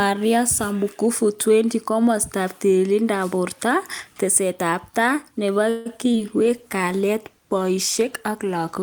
Maria Semakufu 20.Komastap tililindop porto, Tesetaptap. nepo klkweg, alyet, Poishek ak lagok